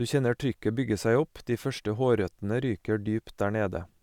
Du kjenner trykket bygge seg opp, de første hårrøttene ryker dypt der nede.